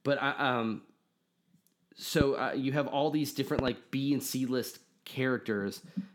but I, um, so uh, you have all these different like B and C list characters